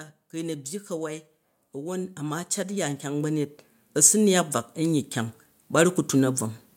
ku a̱yin a̱ byyi ka̱wai wwon ama a̱ cat ya nkyang ba̱nyet a̱su nyak bvwak a̱n yyi kyang, ba ru ku tun a̱brom